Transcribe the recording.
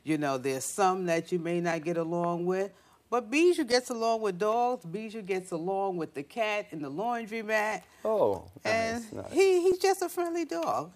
you know, there's some that you may not get along with. But Biju gets along with dogs. Biju gets along with the cat in the laundromat. Oh, and nice. he he's just a friendly dog.